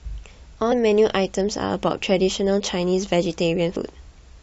all the menu items are about traditional Chinese vegetarian food